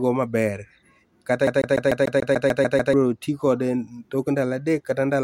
maber kata kibirotikode tok ndalo adek kata